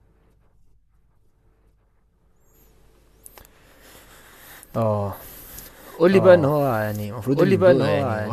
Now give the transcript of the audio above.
اه قول لي بقى ان هو يعني